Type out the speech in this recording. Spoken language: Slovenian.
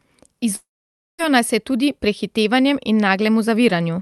Izogibajo naj se tudi prehitevanjem in naglemu zaviranju.